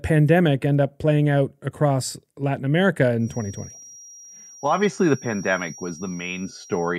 pandemic end up playing out across Latin America in 2020? Well, obviously, the pandemic was the main story